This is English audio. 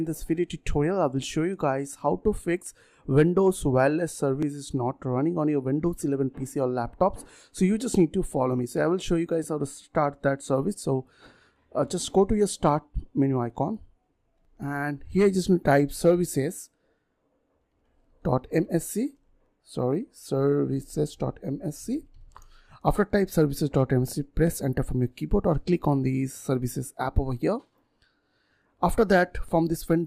this video tutorial I will show you guys how to fix Windows wireless service is not running on your Windows 11 PC or laptops. So you just need to follow me. So I will show you guys how to start that service. So uh, just go to your start menu icon and here you just need to type services dot msc sorry services dot msc after type services.msc, press enter from your keyboard or click on the services app over here. After that, from this window,